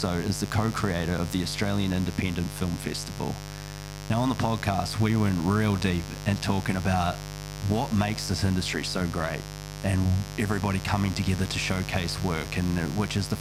is the co creator of the Australian Independent Film Festival. Now, on the podcast, we went real deep and talking about what makes this industry so great and everybody coming together to showcase work, and uh, which is the